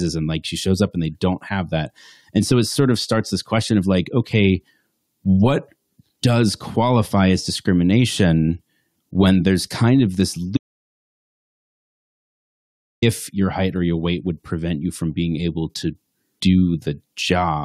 and like she shows up and they don't have that and so it sort of starts this question of like okay what does qualify as discrimination when there's kind of this loophole if your height or your weight would prevent you from being able to do the job